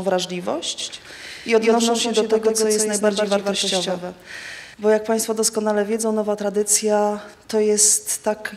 wrażliwość, i odnoszą się do tego, co jest najbardziej wartościowe. Bo jak Państwo doskonale wiedzą, nowa tradycja to jest